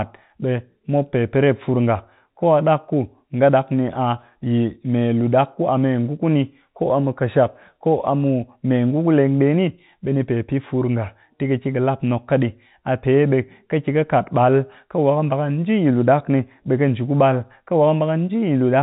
ɓe mop ɗi pɨ rep fur nga ko a ɗak ku nga yi ɗak ni yi mme lu ɗak ku a mee ngu ku ni ko a mu ƙɨshak, ko a mu mee ngu ku leng ɓeni ɓe ni pe pɨ fur nga ti ka lap nok ka ɗii a pee mbii ka ki ka kat ɓal ƙɨ wa ƙɨ mba ka nji yi lu ɗak ni ɓe ka nji ku ɓal, ƙɨ wa ƙɨ nji lu ɗak